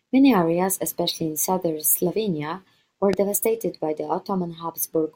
Many areas, especially in southern Slovenia, were devastated by the Ottoman-Habsburg